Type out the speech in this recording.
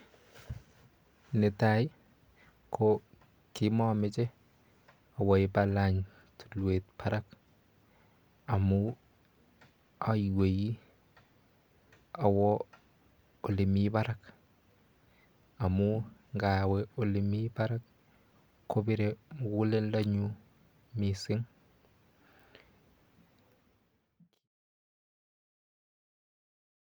Netai ko komomoche awe ibalany tulwet barak amun oiwei awo olemi barak, amun inowe olemi barak kobire muguleldonyun missing, kiikimiton choronokchuk